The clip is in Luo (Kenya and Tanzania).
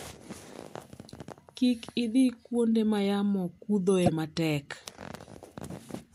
Kik idhi kuonde ma yamo kuthoe matek.